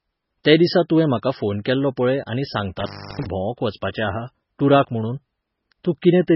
ते दिसा तुवें म्हाका फोन केल्लो पळय आनी सांगतालो भोवोंक वचपाचें आहा, टुराक म्हुणून. तूं कितें